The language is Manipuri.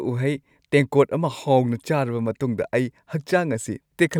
ꯎꯍꯩ ꯇꯦꯡꯀꯣꯠ ꯑꯃ ꯍꯥꯎꯅ ꯆꯥꯔꯕ ꯃꯇꯨꯡꯗ ꯑꯩ ꯍꯛꯆꯥꯡ ꯑꯁꯤ